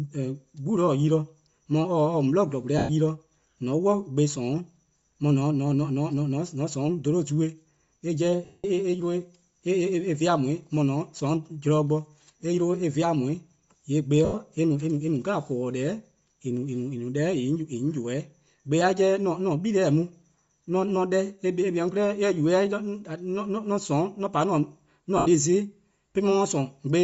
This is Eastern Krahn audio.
'bli 'gbu 'de-a yi-dih, :mor mor or :taa 'de :gwlea' yi-dih, :mor :on 'ya gbe :sorn 'weh, mor :mor :on :sorn dholo-' zuee' eh 'jeh eh yi-' 'de eh vean' :on 'weh, :mor mor :on :sorn zorn bo eh 'yle eh vean 'weh. :yee' gbe-' eh no :korn-: deh 'jeh :eh no-a deh 'on ybeh-a. Gbe-a 'jeh :mor 'on :taa 'gle mu, :mor 'on 'da-eh eh kpa 'o 'on 'klei' 'weh, eh yubo-eh 'jeh :mor 'on :sorn 'on pa 'an-a deh zon+ 'de 'on 'ye-a :sorn, gbe